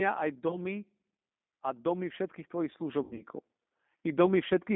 aj domy a domy všetkých tvojich služobníkov. I domy všetkých